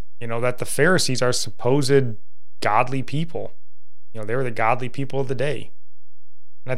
you know, that the Pharisees are supposed godly people. You know, they were the godly people of the day. And I